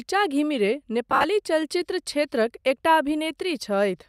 ऋचा घिमिरे नेपाली चलचित्र क्षेत्रक एकटा अभिनेत्री छथि।